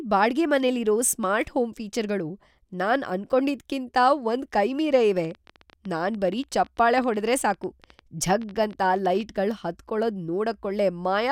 ಬಾಡ್ಗೆಮನೆಲಿರೋ smart home ಫೀಚರ್‌ಗಳು ನಾನ್‌ ಅನ್ಕೊಂಡಿದ್ಕಿಂತ ಒಂದ್‌ ಕೈ ಮೀರೇ ಇವೆ. ನಾನ್‌ ಬರೀ ಚಪ್ಪಾಳೆ ಹೊಡ್ದ್ರೆ ಸಾಕು, ಝಗ್ಗ್‌ ಅಂತ ಲೈಟ್‌ಗಳ್‌ ಹತ್ಕೊಳದ್‌ ನೋಡಕ್ಕೊಳ್ಳೆ